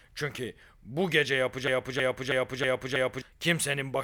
Çünkü bu gece yapacağımız Kimsenin